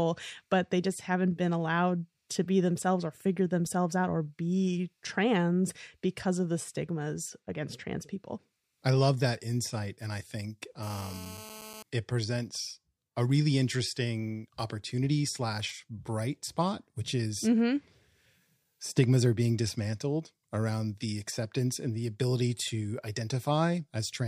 but they just haven't been allowed to be themselves or figure themselves out or be trans because of the stigmas against trans people i love that insight and i think um, it presents a really interesting opportunity slash bright spot which is mm-hmm stigmas are being dismantled around the acceptance and the ability to identify as